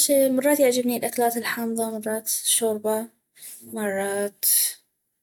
شي مرات يعجبني الأكلات الحامضة مرات الشوربة مرات